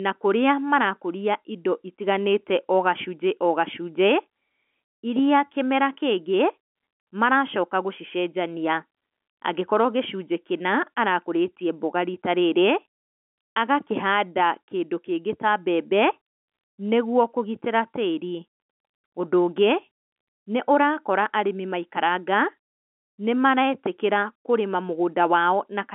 kũrĩa marakũria indo itiganĩte ogacujĩ ogacujĩ, iria kĩmera kĩngĩ maracoka gũcicejania angĩkorwo gĩcujĩ kĩna arakũrĩtie mboga rita rĩrĩ agakĩhanda kĩndũ kĩngĩ ta mbembe nĩguo kũgitĩra tĩri, ũndũ ũngĩ nĩũrakora arĩmi maikaranga, nĩmaretĩkĩra kũrĩma mũgũnda wao na